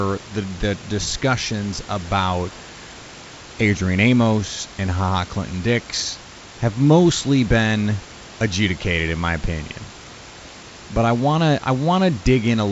the, the discussions about Adrian Amos and HaHa Clinton Dix have mostly been adjudicated, in my opinion. But I want to I want to dig in a